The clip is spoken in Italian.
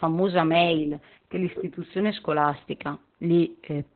famosa mail che l'istituzione scolastica gli eh,